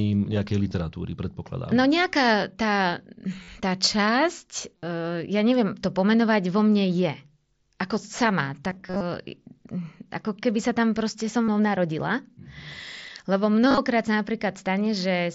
nejakej literatúry, predpokladám. No nejaká tá, tá časť, uh, ja neviem to pomenovať, vo mne je ako sama, tak e, ako keby sa tam proste so mnou narodila. Lebo mnohokrát sa napríklad stane, že